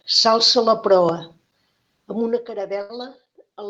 s'alça a la proa, amb una caravel·la a